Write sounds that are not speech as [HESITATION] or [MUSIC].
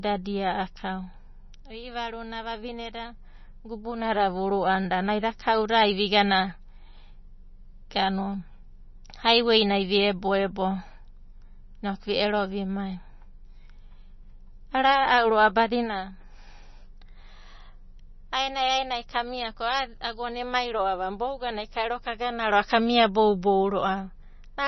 eda dia'a kau. I'ivaruna vavineda gubunada vuru'anida naida kauda ai vigana [HESITATION] haiwei nai vi eboebo inoku vi ero vimai. Ara'au ro'ava badina aenai aena kamiava ko agona emai ro'ava a'ana bouganai ka'ero kagana ro'a ka mia boubou ro'ava. A'a